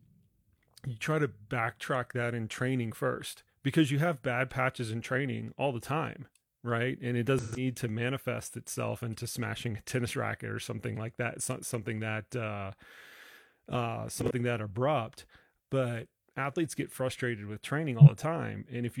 you try to backtrack that in training first because you have bad patches in training all the time, right? And it doesn't need to manifest itself into smashing a tennis racket or something like that, so, something that uh, uh, something that abrupt. But athletes get frustrated with training all the time, and if